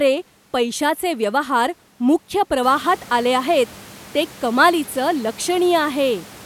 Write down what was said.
पैशाचे व्यवहार मुख्य प्रवाहात आले आहेत, ते कमालीचं लक्षणीय आहे.